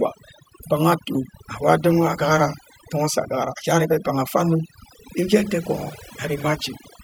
bang ato, awa dọng agagara, dọng ọsẹ agagara aja arẹbẹ bang afa ano. Eje ẹtẹkọngọ arre ma ajin,